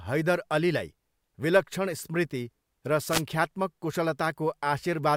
हैदर अलीलाई, विलक्षण स्मृति र सङ्ख्यात्मक कुशलताको आशीर्वाद